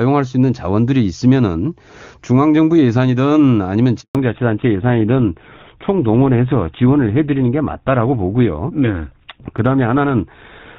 가용할 수 있는 자원들이 있으면은 중앙 정부 예산이든 아니면 지방 자치단체 예산이든 총 동원해서 지원을 해 드리는 게 맞다라고 보고요. 네. 그다음에 하나는